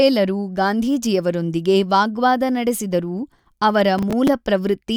ಪಟೇಲರು ಗಾಂಧೀಜಿಯವರೊಂದಿಗೆ ವಾಗ್ವಾದ ನಡೆಸಿದರೂ, ಅವರ ಮೂಲಪ್ರವೃತ್ತಿ